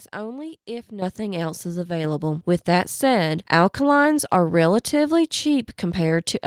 only if nothing else is available. With that said, alkalines are relatively cheap compared to